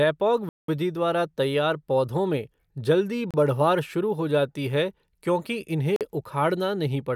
dapog विधि द्वारा तैयार पौधों में जल्दी बढ़वार शुरु हो जाती है क्योंकि इन्हें उखाड़ना नहीं